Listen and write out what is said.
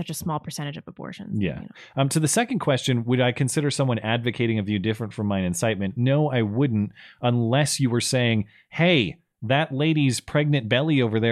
such a small percentage of abortions. Yeah. You know? Um, to the second question, would I consider someone advocating a view different from mine incitement? No, I wouldn't, unless you were saying, "Hey, that lady's pregnant belly over there,